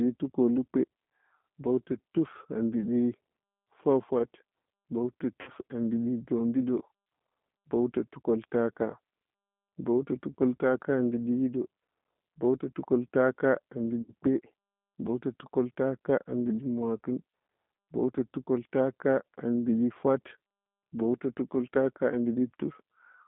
mbiɗi fwat-fwat bəw tə tɨf a mbdiɗi dombiɗə bəw to tukoltaka bəw tə tukoltaka a mbiɗi hiɗi, bəw tə tukoltaka a mbiɗi kpe, bəw tə tukoltaka a mbiɗi mwakɨn bəw tə tukoltaka ambiɗi fwat, bəw tə tukoltaka